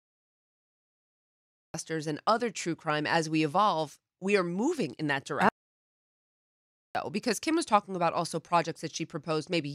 podcasters and other true crime as we evolve, we are moving in that oh, direction. so because Kim was talking about also projects that she proposed maybe